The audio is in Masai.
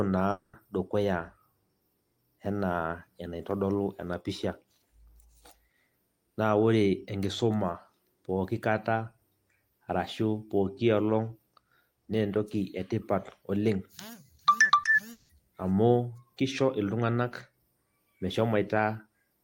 naa dukuya enaa enaitodolu enapisha. Na ore enkisuma pooki kata arashu pooki olong', nentoki etipat oleng, amu kisho iltung'anak meshomoita